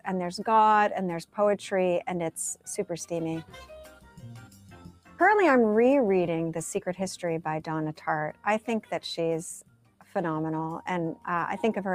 and there's God, and there's poetry, and it's super steamy. Currently, I'm rereading The Secret History by Donna Tartt. I think that she's phenomenal, and uh, I think of her